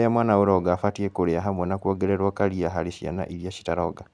mwana ũronga abatiĩ kũrĩa hamwe na kuongererwo karia harĩ ciana iria citaronga